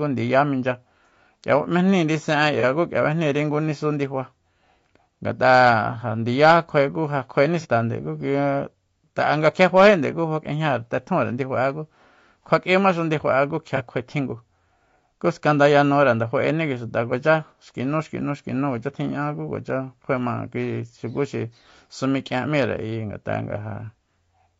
ku ndiya minchya k'ia b'ejníiri sen'e ku k'ia kub'ejníiri ngu nisu ndifa ngat'a ja ndiya kjuae ku ja kjuaení xtande kui nga ta'a nga kjia faejí ku kjua k'ejña tetjunre ndifa'e kjua ku k'imaxu ndifa'e ku kjia kjuae tjingu nkanda yanure nde fa'eni kui xuta ja kuacha xki nu xki nu kuacha tjiña'á ku kuacha kjuae ma kui xuku xi sa mik'ien m'íre ayi ngat'a'e nga ja-